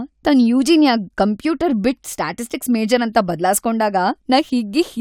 ತನ್‌ ಯು.ಜಿ.ನ್ಯಾಗ್‌ ಕಂಪ್ಯೂಟರ್‌ ಬಿಟ್‌ ಸ್ಟ್ಯಾಟಿಸ್ಟಿಕ್ಸ್ ಮೇಜರ್‌ ಅಂತ ಬದಲಾಸ್ಕೊಂಡಾಗ ನಾ ಹಿಗ್ಗಿ